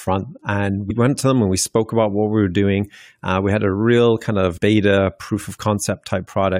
front and we went to them and we spoke about what we were doing uh, we had a real kind of beta proof of concept type product